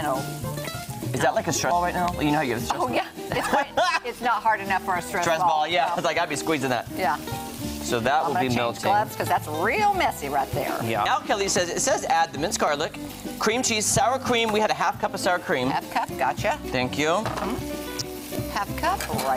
I'll. Is that like a stress ball right now? You know how you get a stress oh, ball? Oh, yeah. It's, quite, it's not hard enough for a stress, stress ball. Stress ball, yeah. So. It's like, I'd be squeezing that. Yeah. So that will be change melting. gloves because that's real messy right there. Yeah. Now Kelly says, it says add the minced garlic, cream cheese, sour cream. We have add a half cup of sour cream. Half cup, gotcha. Thank you. Mm -hmm. Half cup